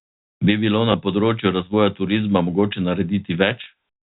Bi bilo na področju razvoja turizma mogoče narediti več?